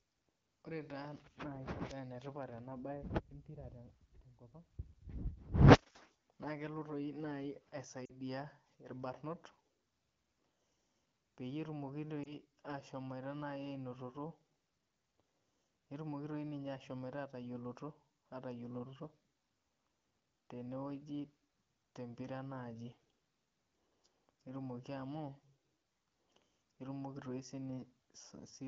Ore taa nai penetipat enabae na kelo nai aisaiidia irbarnot petumoki nai ainototo netumoki ashomo atayioloroto tenewueji tenpira aai netumoki amu ketumoki nai